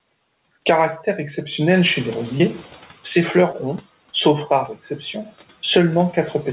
Caractère exceptionnel chez les rosiers, ces fleurs ont, sauf rare exception, seulement quatre